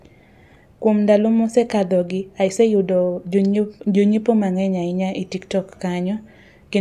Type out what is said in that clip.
Kuom ndalo mosekadhogi aseyudo jonyiep jonyiepo mang'eny ahinya etiktok kanyo.